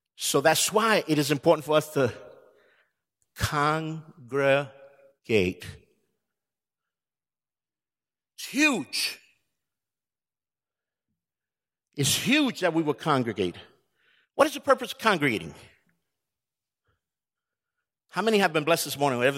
So that's why it is important for us to congregate. It's huge. It's huge that we will congregate. What is the purpose of congregating? How many have been blessed this morning with